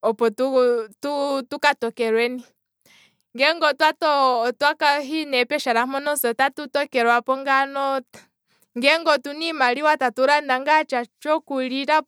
Opo tu- tu- tuka tokelweni, ngeenge otwa otwahi ne peshala mpono, se otatu tokelwa ngaano, ngeenge otuna iimaliwa tatu landa ngaa tsha tshoku lila